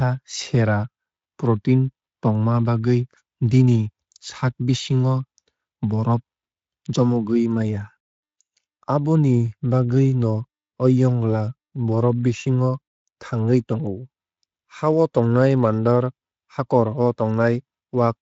sera protein tongma bagwui bini saak bisingo borof jomogwui maya. Aboni bagwui no o yongla borof bisingo thangwui tongo. Ha o tongnai mandar hakor o tongnai wak